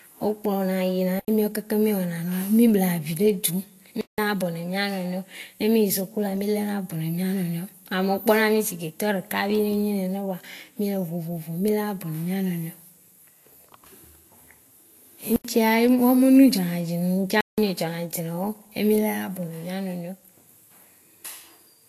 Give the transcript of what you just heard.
o kplɔnam yina ye mío keke mí wɔna mí ble a viɖe dzi. Mí a be na mía nɔnɔ wo. Ne mí yi sukulua mí le na nene mía nɔnɔ wo. Ameo kpɔ na mí sigbe etɔ ɖeka be vi mí nyi nene vɔa mí le vovovo. Ŋtsia wo me nu dzɔna dzi nam ŋtsã nye dzɔna dzi na wo e mí le na bena mía nɔnɔ wo.